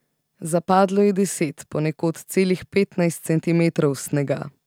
Zapadlo je deset, ponekod celih petnajst centimetrov snega.